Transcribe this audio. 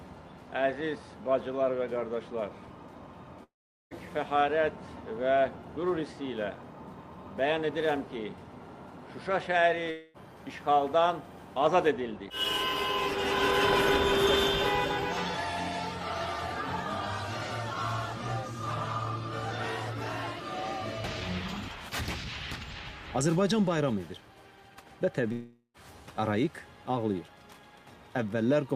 əziz bacılar və qardaşlar, fəxarət və qürur hissi ilə bəyan edirəm ki, Şuşa şəhəri işğaldan azad edildi. Azərbaycan bayram edir və təbii Arayik ağlayır əvvəllər